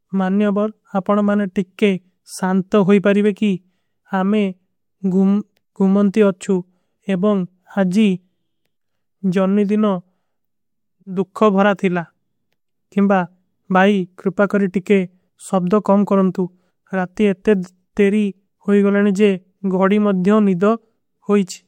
ମାନନେ ଅବ ଆପନ ମାନେ ଟିକେ ସାଂତୋ ହୋଈ ପାରୀବେ କି ଆମେ। ଗୁମନ୍ତୀ ଅଚ୍ଛୁ ଏବଂଗ ହାଜୀ ଜନ୍ନୀ ଦିନୋ। ଦୁଖୋ ଭରା ଥିଲା କିମବା ବାଈ କ୍ରିପା କରୀ। ଟିକେ ସବ୍ଦୋ କାମ କରଂତୁ ରାତୀ ଇତ୍ତେ। ତେରୀ ହୋଈ ଗଳାନୀ ଜେ ଗଳୀ ମଧ୍ଯୋଂ ନିଦୋ ହୋଈଚ।